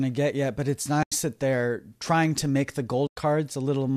get yet, but it's nice that they're trying to make the gold cards a little